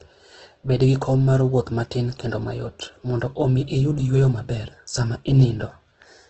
Bed gi kom mar wuoth matin kendo mayot, mondo omi iyud yueyo maber sama inindo.